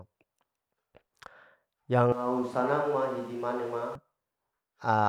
yang au sana ma hidi mane ma